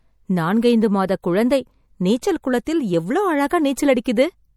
நான்கைந்து மாதக் குழந்தை, நீச்சல் குளத்தில எவ்ளோ அழகா நீச்சலடிக்குது...